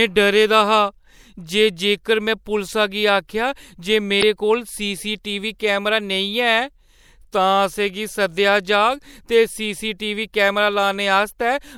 डरे दा हा जे जेकर में पुलसा गी आखेआ जे मेरे कोल सीसीटीवी कैमरा नेईं है तां असें गी सद्देआ जाह्‌ग ते सीसीटीवी कैमरा लाने आस्तै